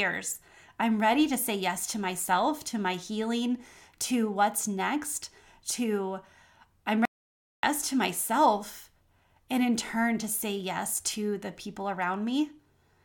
fears, I'm ready to say yes to myself, to my healing, to what's next, to I'm yes to myself and in turn to say yes to the people around me